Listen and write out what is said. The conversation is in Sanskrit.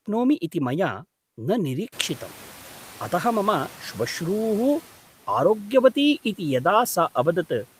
प्राप्नोमि इति मया न निरीक्षितम्, अतः मम श्वश्रूः आरोग्यवती इति यदा सा अवदत्